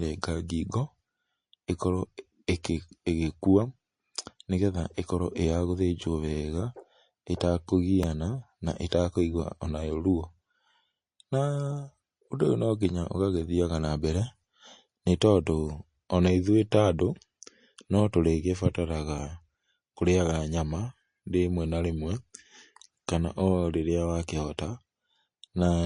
ngingo ĩkorwo ĩgĩkua, nĩgetha ĩkorwo ĩ ya gũthĩnjwo wega ĩtakũgiana na ĩtakũigwa o nayo ruo, na ũndũ ũyũ nonginya ũgagĩthiaga na mbere, nĩtondũ ona ithũĩ ta andũ no tũrĩgĩbataraga kũrĩaga nyama rĩmwe na rĩmwe, kana o rĩrĩa wakĩhota na